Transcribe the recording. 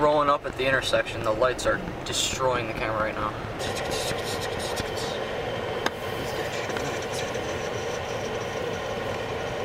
rolling up at the intersection. The lights are destroying the camera right now.